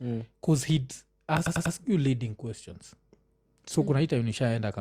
bcause mm. he'd ask you leading questions so mm. kuna hii nishaenda